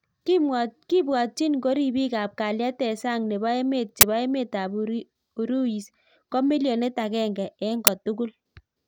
Kibwatyin ko ripik ap kalyet eng sang nepoo emet chepo emeet ap Uruis ko milionit agenge eng kotugul